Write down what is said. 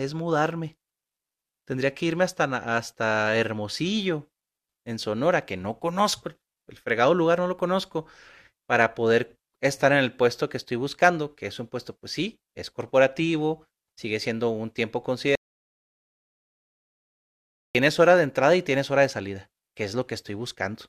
es mudarme. Tendría que irme hasta, Na- hasta Hermosillo, en Sonora, que no conozco, el- el fregado lugar no lo conozco, para poder estar en el puesto que estoy buscando, que es un puesto, pues sí, es corporativo, sigue siendo un tiempo considerable, tienes hora de entrada y tienes hora de salida, que es lo que estoy buscando.